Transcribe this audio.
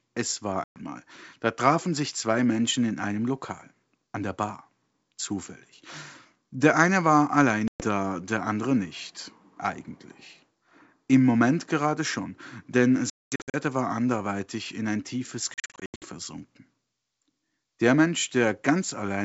es war einmal. Da trafen sich zwei Menschen in einem Lokal, an der Bar, zufällig. Der eine war alleine da, der andere nicht, eigentlich. Im Moment gerade schon, denn sein Gefährte war anderweitig in ein tiefes Gespräch versunken. Der Mensch, der ganz alleine